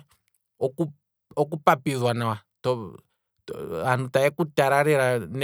oku- oku papidhwa nawa, aantu taye ku tala lela nesho